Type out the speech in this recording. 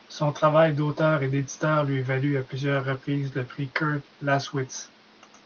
Son travail d'auteur et d'éditeur lui valut à plusieurs reprises le Prix Kurd-Laßwitz.